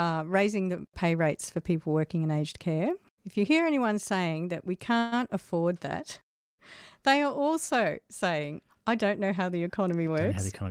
uh, raising the pay rates for people working in aged care. If you hear anyone saying that we can't afford that, they are also saying, I don't know how the economy works. how the economy